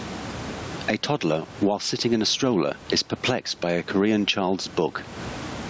A toddler, whilst sitting in a stroller, is perplexed by a Korean child 's book.